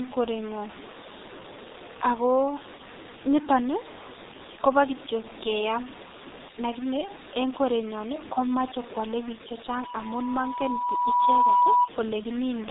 korenyon, ako nito ni kobo kityo keam lakini en korenyon komache kwole piik che chang amun mongen piik icheket ii ole kimindoi.